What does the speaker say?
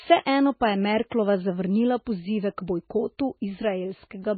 Vseeno pa je Merklova zavrnila pozive k bojkotu izraelskega